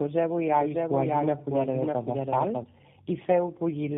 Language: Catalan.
poseu-hi aigua i una culleradeta de sal, i feu-hi bullir